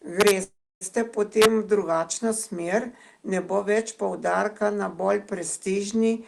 Greste potem v drugačno smer, ne bo več poudarka na bolj prestižni,